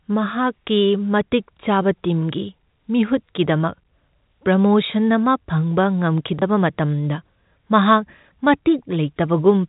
ꯃꯍꯥꯛꯀꯤ ꯃꯇꯤꯛ ꯆꯥꯕ ꯇꯤꯝꯒꯤ ꯃꯤꯍꯨꯠꯀꯤꯗꯃꯛ ꯄ꯭ꯔꯃꯣꯁꯟ ꯑꯃ ꯐꯪꯕ ꯉꯝꯈꯤꯗꯕ ꯃꯇꯝꯗ ꯃꯍꯥꯛ ꯃꯇꯤꯛ ꯂꯩꯇꯕꯒꯨꯝ